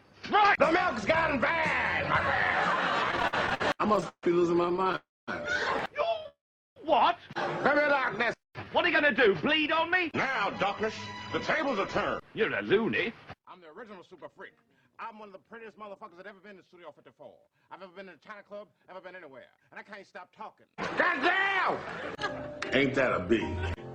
Right. The milk's gone bad. I must be losing my mind. You what? Come here, darkness. What are you going to do, bleed on me? Now, darkness, the tables are turned. You're a loony. I'm the original super freak. I'm one of the prettiest motherfuckers that ever been in Studio 54. I've ever been in a China club, ever been anywhere. And I can't stop talking. Goddamn! Ain't that a bee?